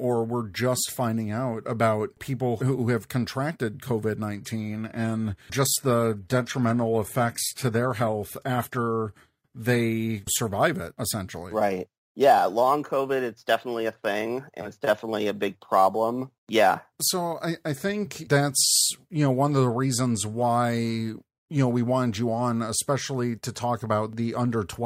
or we're just finding out about people who have contracted COVID 19 and just the detrimental effects to their health after they survive it, essentially. Right. Yeah, long COVID, it's definitely a thing and it's definitely a big problem. Yeah. So I, I think that's, you know, one of the reasons why you know, we wanted you on especially to talk about the under